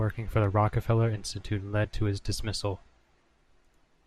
working for the Rockefeller Institute led to his dismissal.